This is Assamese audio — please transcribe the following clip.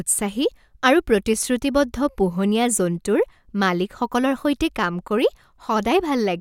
উৎসাহী আৰু প্ৰতিশ্ৰুতিবদ্ধ পোহনীয়া জন্তুৰ মালিকসকলৰ সৈতে কাম কৰি সদায় ভাল